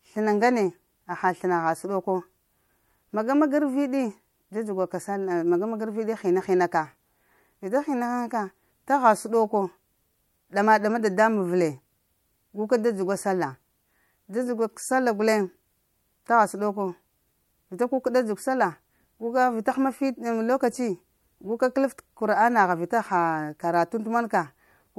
sləna ŋgane, haha sləna ghaa səɗoko, maga-maga arviɗi dza-djuga ka sallah maga-maga arvidi hina-hina ka, vita hina hina ka, ta gha səɗoko, ɗama-ɗama dadamuŋ vəle, guka da dzugwa sallah, dza-dzuka ka sallah guleŋ, ta gha səɗoko vita kukəɗa dzuŋ sallah guka vita həma fit m lokaci guka kələf kur'ana ha vita haa karatu t'mon ka